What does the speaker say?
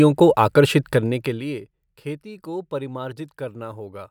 को आकर्षित करने के लिए खेती को परिमार्जित करना होगा।